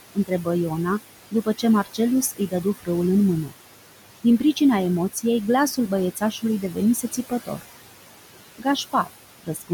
întrebă Iona, după ce Marcelus îi dădu frâul în mână. Din pricina emoției, glasul băiețașului devenise țipător. Gașpar, răspunse